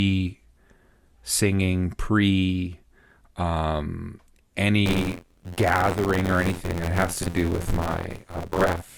singing, pre um, any gathering or anything, and it has to do with my uh, breath,